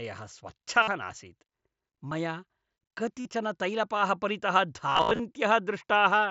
स्वच्छः नासीत्, मया कतिचन तैलपाः परितः धावन्त्यः दृष्टाः। आहारविमर्शकः